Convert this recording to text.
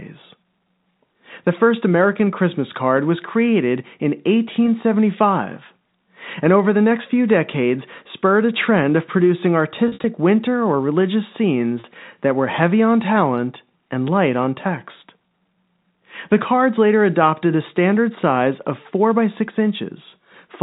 The first American Christmas card was created in 1875 and over the next few decades spurred a trend of producing artistic winter or religious scenes that were heavy on talent and light on text. The cards later adopted a standard size of 4 by 6 inches,